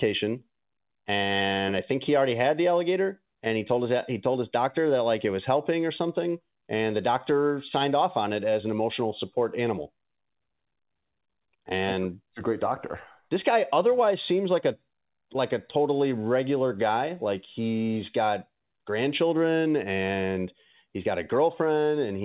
medication. And I think he already had the alligator, and he told his he told his doctor that like it was helping or something, and the doctor signed off on it as an emotional support animal. And it's a, a great doctor. This guy otherwise seems like a like a totally regular guy. Like he's got grandchildren and he's got a girlfriend and